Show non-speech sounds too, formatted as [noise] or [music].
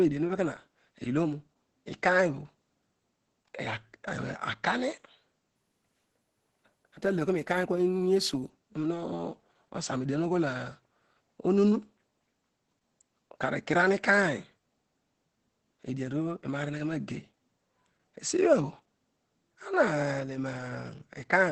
edian ipa kana llopu, ikai obho [unintelligible] akani eh talekua nikain kuatutuuuu esugho onina osa nedian ololehool ommul akaa ikiram okany edian olo iroaaiheghe makeny esibha bho ana ale ma ikanu,